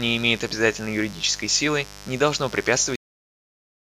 не имеет обязательной юридической силы, не должно препятствовать